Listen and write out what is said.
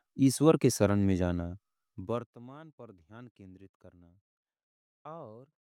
ईश्वर के सरण में जाना, बरतमान पर ध्यान केंद्रित करना, और